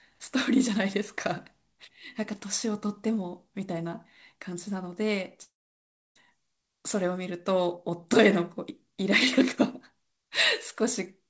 ストーリーじゃないですか。なんか年をとっても、みたいな感じなので、ちそれを見ると、夫へのこう、イライラが 少し